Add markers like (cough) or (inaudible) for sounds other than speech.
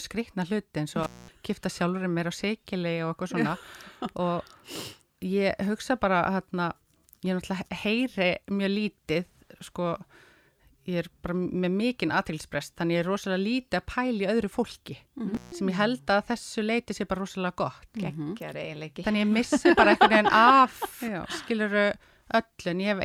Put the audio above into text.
mjög skrítna hluti eins kipta sjálfurinn mér á segili og eitthvað svona (laughs) og ég hugsa bara að hérna, ég náttúrulega heyri mjög lítið sko ég er bara með mikinn aðtilsprest þannig ég er rosalega lítið að pæli öðru fólki mm -hmm. sem ég held að þessu leiti sé bara rosalega gott mm -hmm. þannig ég missi bara einhvern veginn (laughs) af skiluru öllun ég hef